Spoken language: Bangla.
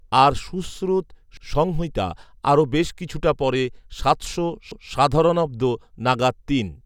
আর সুশ্রুত সংহিতা আরও বেশ কিছুটা পরে সাতশো সাধারণাব্দ নাগাদ তিন